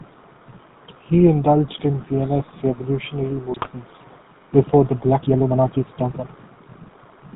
He indulged in Viennese revolutionary movements before the black-yellow monarchy's downfall.